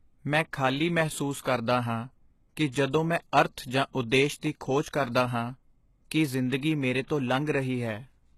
ਮੈਂ ਖ਼ਾਲੀ ਮਹਿਸੂਸ ਕਰਦਾ ਹਾਂ ਕੀ ਜਦੋਂ ਮੈਂ ਅਰਥ ਜਾਂ ਉਦੇਸ਼ ਦੀ ਖੋਜ ਕਰਦਾ ਹਾਂ ਕੀ ਜ਼ਿੰਦਗੀ ਮੇਰੇ ਤੋਂ ਲੰਘ ਰਹੀ ਹੈ